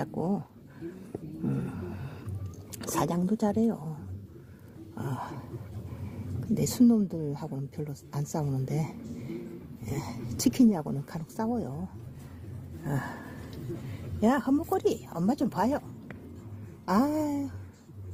잡고 음. 사냥도 잘해요. 아, 근데 순놈들하고는 별로 안 싸우는데 예, 치킨이하고는 간혹 싸워요. 아, 야허무거리 엄마 좀 봐요. 아,